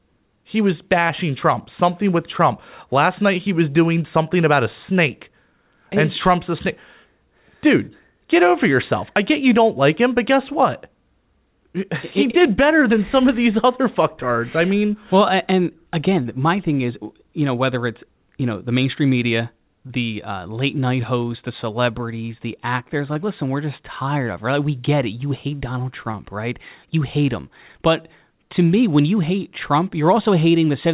He was bashing Trump, something with Trump. Last night he was doing something about a snake, and, Trump's a snake. Dude, get over yourself. I get you don't like him, but guess what? He did better than some of these other fucktards. I mean, well, and again, my thing is you know, whether it's, you know, the mainstream media, the uh, late night hosts, the celebrities, the actors, like, listen, we're just tired of it. Right? We get it. You hate Donald Trump, right? You hate him. But to me, when you hate Trump, you're also hating the